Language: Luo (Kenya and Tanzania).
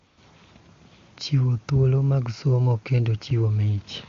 Chiwo thuolo mag somo, kendo chiwo mich